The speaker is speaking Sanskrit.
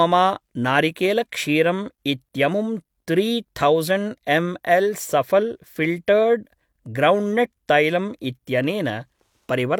नारिकेलक्षीरम् इत्यमुं three thousand M L Safal filtered groundnut तैलम् इत्यनेन